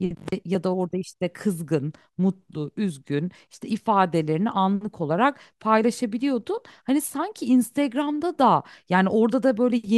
Ya da, ya da orada işte kızgın, mutlu, üzgün işte ifadelerini anlık olarak paylaşabiliyordun. Hani sanki Instagram'da da yani orada da böyle yeni